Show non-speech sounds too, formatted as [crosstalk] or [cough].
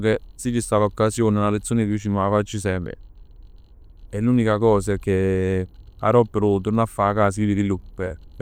che si ci sta n'occasione, 'a lezione 'a facc ascì semp e l'unica cosa è che [hesitation] aropp addò 'o turnà a fa 'a cas ci